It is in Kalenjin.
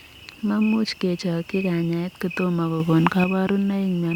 Mamuuch kechokchii kanyaet kotomor kokon kabarunoik